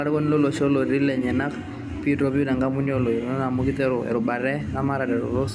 Olarikoni lolosho lootii lenyenak pii topiu kampunini oo loinitok amu kiteru erubata ee ramatare too